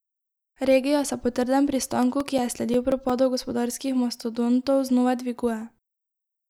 Regija se po trdem pristanku, ki je sledil propadu gospodarskih mastodontov, znova dviguje.